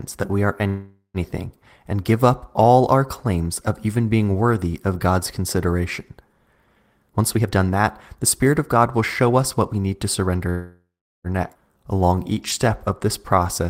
that we are anything and give up all our claims of even being worthy of God's consideration. Once we have done that, the Spirit of God will show us what we need to surrender next. Along each step of this process,